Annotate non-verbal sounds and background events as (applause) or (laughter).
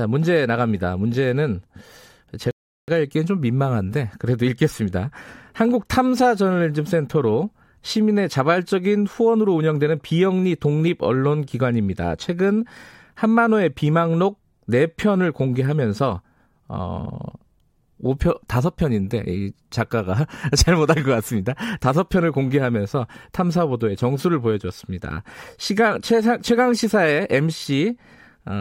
자, 문제 나갑니다. 문제는 제가 읽기엔 좀 민망한데 그래도 읽겠습니다. 한국 탐사 저널리즘 센터로 시민의 자발적인 후원으로 운영되는 비영리 독립 언론 기관입니다. 최근 한만호의 비망록 4편을 공개하면서 어 5편, 5편인데, 이 작가가 (laughs) 잘못한 것 같습니다. 5편을 공개하면서 탐사보도의 정수를 보여줬습니다. 시강, 최상, 최강시사의 MC, 어,